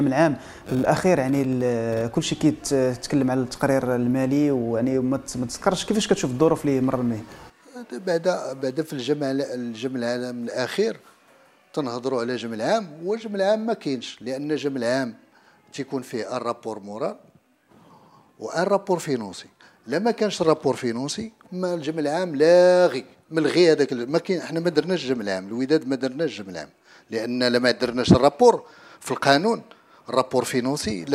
العام الاخير يعني كل شيء كيتكلم على التقرير المالي ويعني ما تذكرش كيفاش كتشوف الظروف اللي مر بعد آه، بعد في الجمع الجمع العام الاخير تنهضروا على جمل العام وجمل العام ما كاينش لان جمل العام تيكون فيه الرابور مورال وان رابور فينونسي ما كانش رابور فينونسي ما الجمل العام لاغي ملغي هذاك ما كاين حنا ما درناش الجمع العام الوداد ما درناش الجمع العام لان لما درناش الرابور في القانون الرابور فينونسي